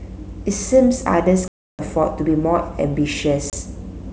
it seems others afford to be more ambitious